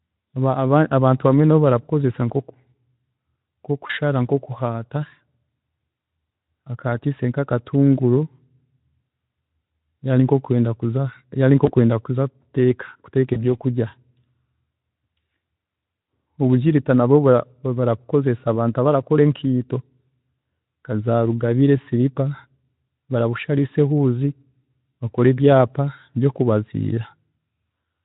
abantu abamwe nabo barabukozesa nkoku nkokushara nkokuhaata, akahaatiise nkakatunguru yaaba arikwenda kuza, yaaba arikwenda kuza nkokuteeka, kuteeka ebyokurya. Obugirita nabwe bara barabukozesa abantu abarakora enkiito nka za rugabire, siripa, barabusharisa ehuuzi bakore ebyaapa byokubaziira.